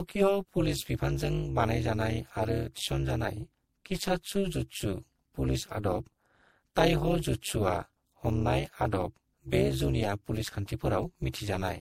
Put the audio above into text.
तकिअ police बिफानजों बानायजानाय आरो थिसनजानाय कीसात्सुजुत्सु (पुलिस आदब) ताइह' जुत्सुआ (हमनाय आदब) बे जुनिया पुलिस खान्थिफोराव मिथिजानाय।